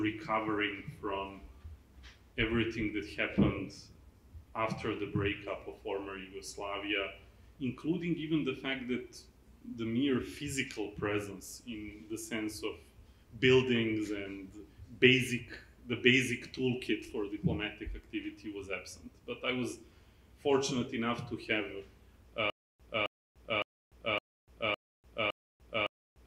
recovering from everything that happened after the breakup of former Yugoslavia, including even the fact that the mere physical presence in the sense of buildings and basic the basic toolkit for diplomatic activity was absent. But I was fortunate enough to have